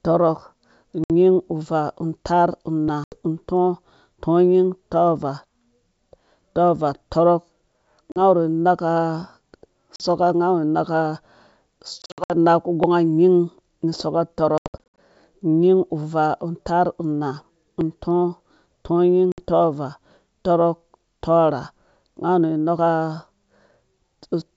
Tɔrɔk unyin uvaa taar unaa untɔɔ tɔnyin tɔvaa tɔrɔk nga awu nu naka soka nga awu naka soka naku gonga nyin nu soka tɔrɔk unyin uvaa taar unaa untɔɔ tɔnyin tɔvaa tɔrɔk tɔrha nga awu nu naka